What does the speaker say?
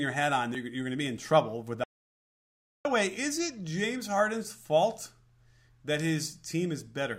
your hat on, you're, you're going to be in trouble without the way, is it James Harden's fault that his team is better?